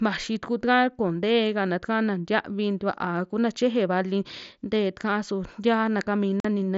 vaxi tuku taka kontee kana taka na ntiavi tikua kuna cheje vale ntee taka su tianaka mina nina